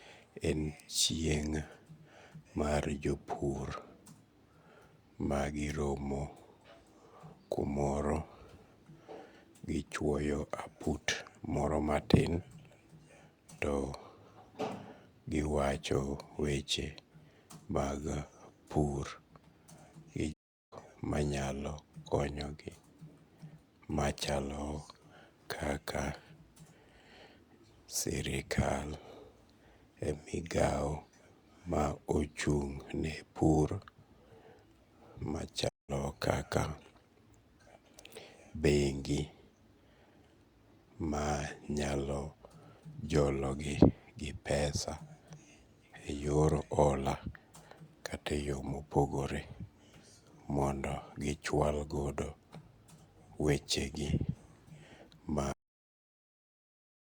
en chieng' mar jopur ma giromo kumoro, gichuoyo aput moro matin to giwacho weche mag pur gi manyalo konyogi machalo kaka sirikal e migao ma ochung'ne pur machalo kaka bengi manyalo jologi gi pesa e yor ola kata e yoo mopogore mondo gichual godo wechegi mag